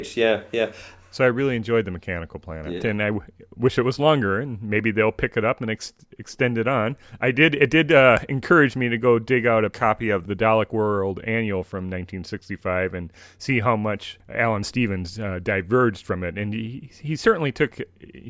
yeah yeah so I really enjoyed the Mechanical Planet, yeah. and I w- wish it was longer, and maybe they'll pick it up and ex- extend it on. I did. It did uh, encourage me to go dig out a copy of the Dalek World Annual from 1965 and see how much Alan Stevens uh, diverged from it, and he, he certainly took he